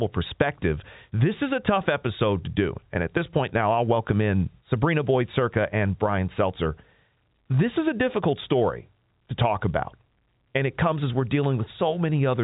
perspective. This is a tough episode to do. And at this point now, I'll welcome in Sabrina Boyd-Surka and Brian Seltzer. This is a difficult story to talk about. And it comes as we're dealing with so many other